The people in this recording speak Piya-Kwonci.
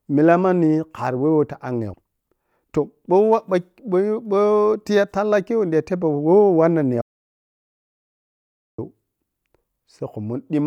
milang manni khara weh woh ti anega toh boh woh ɓou-ɓou-ɓou tiga talla koi weh nidiya tebgho woh wannan negho pellou sai khu mun dimma